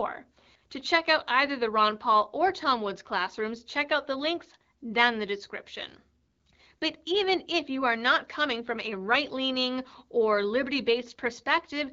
Core. To check out either the Ron Paul or Tom Woods classrooms, check out the links down in the description. But even if you are not coming from a right leaning or liberty based perspective,